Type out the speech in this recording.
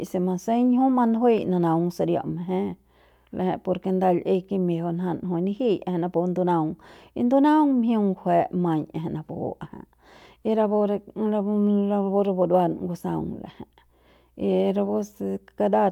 y si maseiñ jui manjuei nanaung saria mje l'eje por ke nda l'i kimiejeu njan jui nijiñ l'eje napu ndunaung, y ndunaung mjiung ngjue maiñ l'eje napu y rapu napu rapu re buruan gusaung l'eje y rapu se karat